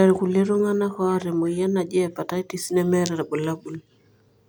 ilkulie tunganaa oata emoyian najii hepatitis nemeeta ilbulabul.